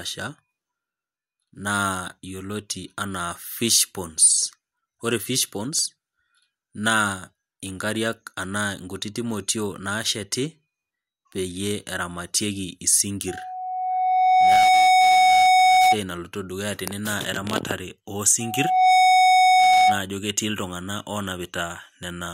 na yioloti ana fish ponds yiolo fish ponds na inkariak anaa nkititik motiok nasheti peyie eramatieki isingir neaku ore enasiai naloito dukuya tene na eramatare osinkiri nidol na ajo keti ltunganak onapita nona